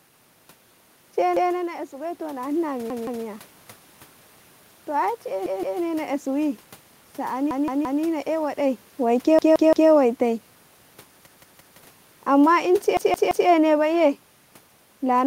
ci enena yasu bai to na huna miya to ai ci ena na ayasuyiy sa'ani na e wadai waike tai amma in ci ene baiye la